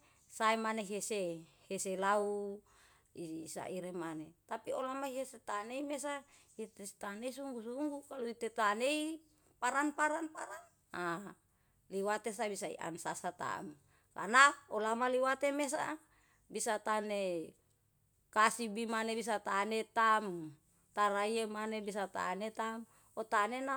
sae maneh hese lau i saire maneh. Tapi olama hese tane mesa ite tane sungguh-sungguh, kalu ete tanei paran paran paran a liwate sa bisa ian sasa taem. Karena olama lewate mesah bisa tane kasibi maneh bisa tane tam, taraiye maneh bisa tane tam otane nau